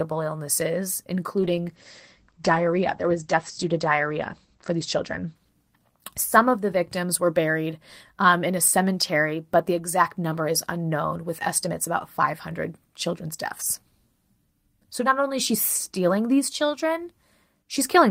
illnesses including diarrhea there was deaths due to diarrhea for these children some of the victims were buried um, in a cemetery, but the exact number is unknown, with estimates about 500 children's deaths. So not only is she stealing these children, she's killing